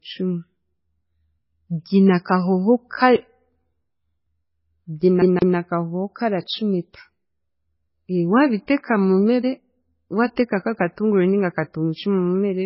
biine akahooho kabi biine akahooho karacumita, waabiteeka mu meere, waateeka nk'akatunguru ninga katungurucumu mu meere